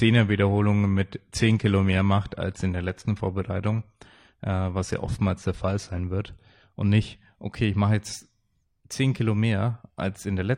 Zehnerwiederholungen mit zehn Kilo mehr macht als in der letzten Vorbereitung, äh, was ja oftmals der Fall sein wird und nicht, okay, ich mache jetzt 10 Kilo mehr als in der